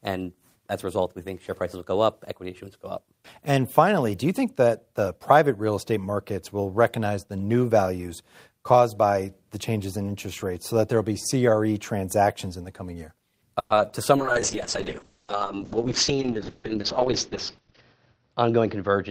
And as a result, we think share prices will go up, equity issuance will go up. And finally, do you think that the private real estate markets will recognize the new values caused by the changes in interest rates so that there will be CRE transactions in the coming year? Uh, to summarize, yes, I do. Um, what we've seen has been this always this ongoing convergence